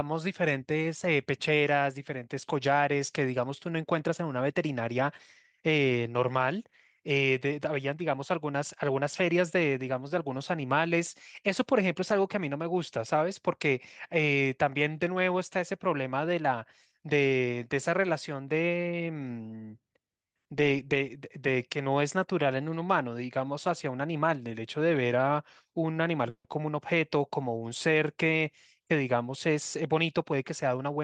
digamos, diferentes eh, pecheras, diferentes collares que, digamos, tú no encuentras en una veterinaria eh, normal. Eh, de- de- habían, digamos, algunas, algunas ferias de, digamos, de algunos animales. Eso, por ejemplo, es algo que a mí no me gusta, ¿sabes? Porque eh, también, de nuevo, está ese problema de la, de, de esa relación de, de- de- de que no es natural en un humano, digamos hacia un animal, del hecho de ver a un animal como un objeto, como un ser que, que digamos es eh, bonito, puede que sea de una buena